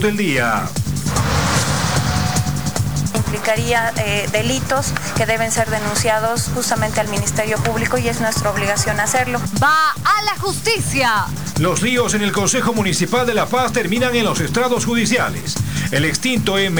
del día implicaría eh, delitos que deben ser denunciados justamente al Ministerio Público y es nuestra obligación hacerlo. Va a la justicia. Los líos en el Consejo Municipal de La Paz terminan en los estrados judiciales. El extinto